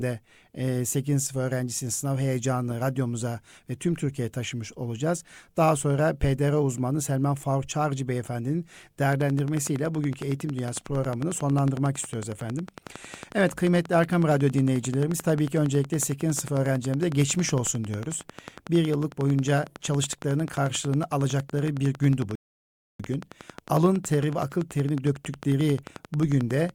e, 8. sınıf öğrencisinin sınav heyecanını radyomuza ve tüm Türkiye'ye taşımış olacağız olacağız. Daha sonra PDR uzmanı Selman Faruk Çağrıcı Beyefendi'nin değerlendirmesiyle bugünkü Eğitim Dünyası programını sonlandırmak istiyoruz efendim. Evet kıymetli Erkam Radyo dinleyicilerimiz tabii ki öncelikle 8. sınıf öğrencilerimize geçmiş olsun diyoruz. Bir yıllık boyunca çalıştıklarının karşılığını alacakları bir gündü bugün. Alın teri ve akıl terini döktükleri bugün de